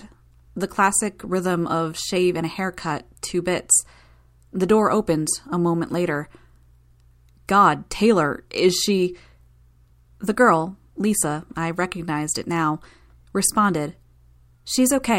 the classic rhythm of shave and haircut, two bits. The door opened a moment later. God, Taylor, is she. The girl, Lisa, I recognized it now, responded, She's okay,